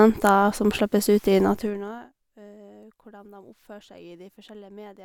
komponenter som slippes ut i naturen, åe hvordan dem oppfører seg i de forskjellige mediene.